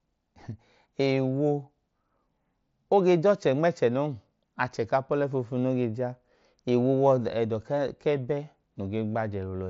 ewo, o ge je ọchẹ nma ẹchẹ noo. Achẹ ku apọlẹ foofunu noo ge je a. Ewo wẹ ẹdọ ku ẹbẹ noo ge gbajẹ lọọlọhi